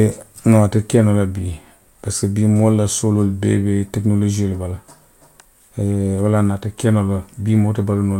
Ee noŋ a te kee noo la bii. Parisiko bii moolu la sooloolu bee be tekinoloosio le bala. Wolaŋ na ate ke noo la. Bii moo te baluu